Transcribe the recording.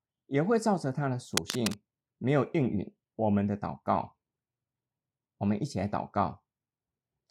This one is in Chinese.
也会照着他的属性没有应允我们的祷告。我们一起来祷告。